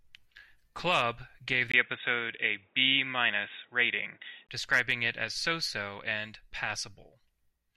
Club" gave the episode a 'B-' rating, describing it as "so-so" and "passable".